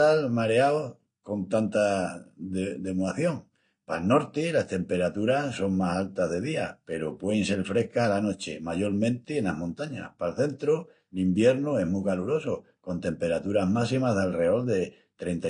d'estal mareaus con tanta de... demuación. Pal norti, las temperaturas son más altas de día, peru puein sel frescas ala nochi, mayolmenti enas montañas. Pal centru, l'iviernu es mu calurosu, con temperaturas mássimas d'alreol de